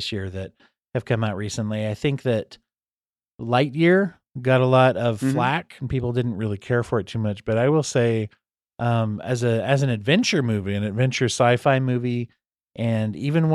this year that have come out recently. I think that Lightyear got a lot of mm-hmm. flack and people didn't really care for it too much, but I will say um, as a as an adventure movie, an adventure sci-fi movie and even